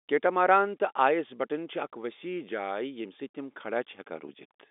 Catamaran تہٕ آیس بٹن چھِ اکھ وسیع جاے ییٚمہِ سۭتۍ تِم کھڑا چھِ ہیکان روزتھ۔